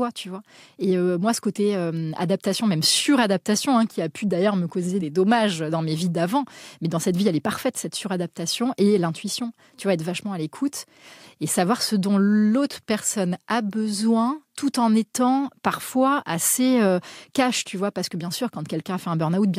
voix, tu vois. Et euh, moi, ce côté euh, adaptation, même suradaptation, hein, qui a pu d'ailleurs me causer des dommages dans mes vies d'avant, mais dans cette vie, elle est parfaite, cette suradaptation et l'intuition. Tu vas être vachement à l'écoute et savoir ce dont l'autre personne a besoin tout en étant parfois assez cache euh, cash, tu vois, parce que bien sûr, quand quelqu'un fait un burn-out, bien